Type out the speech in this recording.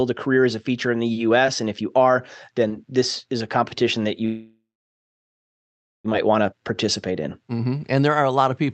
a career as a feature in the US? And if you are, then this is a competition that you might want to participate in. Mm-hmm. And there are a lot of